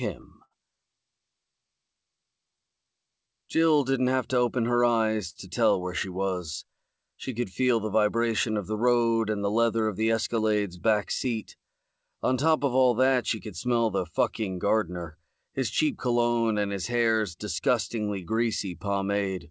Him. Jill didn't have to open her eyes to tell where she was. She could feel the vibration of the road and the leather of the Escalade's back seat. On top of all that, she could smell the fucking gardener, his cheap cologne and his hair's disgustingly greasy pomade.